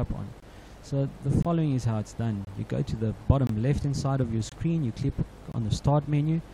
on. So the following is how it's done. You go to the bottom left hand side of your screen, you click on the start menu,